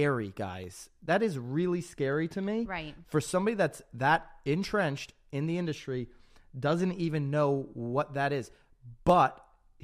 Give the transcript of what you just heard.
guys. That is really scary to me. Right. For somebody that's that entrenched in the industry doesn't even know what that is. But